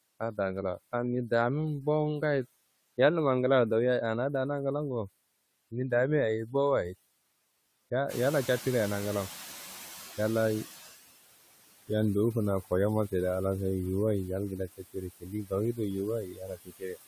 adi da nglawo. Adi ni dami n bowo n ngaaye yalnumma nglaro doyeia anadana nglanguwo, ni damia ye ayi bowa ye ayi ya- yalla caciriana nglawo. Yallayi yam ndowu kuna koyiyama so serea laa soyi yowu wayi yalngedea cacerei tendi dowoi do yowuwa yalla cacereia.